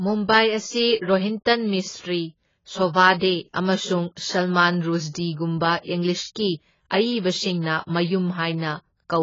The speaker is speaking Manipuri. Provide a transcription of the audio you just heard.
ꯃꯨꯝꯕꯥꯏ ꯑꯁꯤ ꯔꯣꯍꯤꯟꯇꯟ ꯃꯤꯁꯇ꯭ꯔꯤ, ꯁꯣꯚꯥ ꯗꯦ, ꯑꯃꯁꯨꯡ ꯁꯜꯃꯥꯟ ꯔꯨꯁꯗꯤꯒꯨꯝꯕ ꯏꯪꯂꯤꯁꯀꯤ ꯑꯏꯕꯁꯤꯡꯅ ꯃꯌꯨꯝ ꯍꯥꯢꯅ